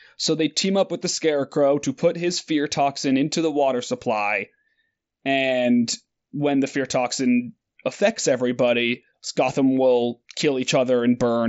So they team up with the Scarecrow to put his fear toxin into the water supply and when the fear toxin affects everybody, Gotham will kill each other and burn